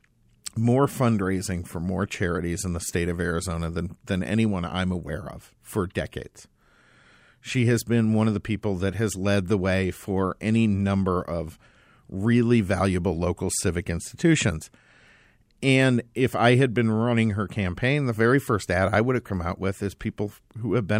more fundraising for more charities in the state of Arizona than, than anyone I'm aware of for decades. She has been one of the people that has led the way for any number of really valuable local civic institutions. And if I had been running her campaign, the very first ad I would have come out with is people who have